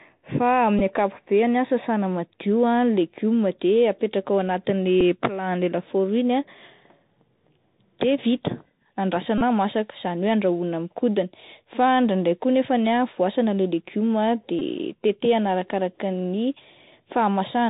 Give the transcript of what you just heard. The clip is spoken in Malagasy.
fa amin'ny akapobeany ah sasana madio ny legioma de apetraka ao anatin'le plat an'le lafaoro iny ah de vita andrasana masaka izany hoe andrahoana amakodiny fa ndraindray ko nefany ah voasana ilay legioma de tetehina arakaraka ny fahamasahany